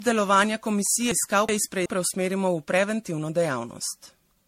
delovanja komisije iz preiskav preusmerimo v preventivno dejavnost.